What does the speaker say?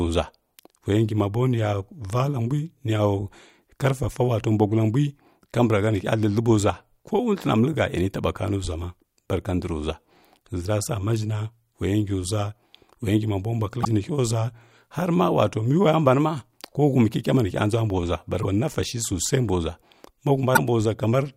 ʒwa wa ya ngi ma bo niya valla mbwi niya karfa mbwa gulla mbwi nə hya thləthlə ɓi bwa ko thləna məllə ha a ni taba konə ʒwa ma barka ndərə ʒwa həʒara sa ma ʒhi pa wa yə ngi ʒwa wa yə mo bo mbwa həllə ʒhi nə hiu ʒwa har ma wato mi waya mbanə ma ko hvn kikiya ma wa ya ngi nə hya ndʒa mbw ʒwa barka wa nafa shi sosai mbə ʒwo ma huma mbw ʒwa kama